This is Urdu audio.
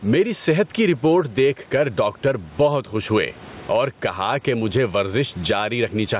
میری صحت کی رپورٹ دیکھ کر ڈاکٹر بہت خوش ہوئے اور کہا کہ مجھے ورزش جاری رکھنی